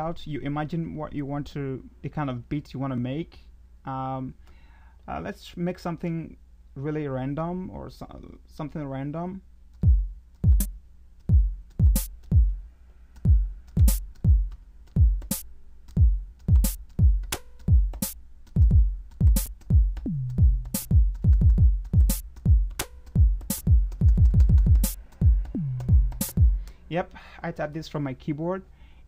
out, you imagine what you want to, the kind of beat you want to make. Um, uh, let's make something really random or so, something random. Yep, I tap this from my keyboard